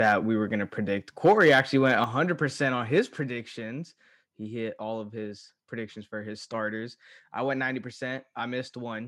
that we were going to predict. Corey actually went 100% on his predictions. He hit all of his predictions for his starters. I went 90%. I missed one.